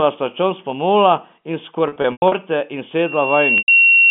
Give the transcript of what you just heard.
sta čoln s pomola in s korpemorte in sedla vanj.